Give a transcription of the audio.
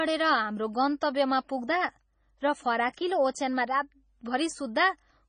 चढेर आफ्नो गन्तब्यमा पुग्दा र फराकिलो ओछ्यानमा रातभरि सुत्दा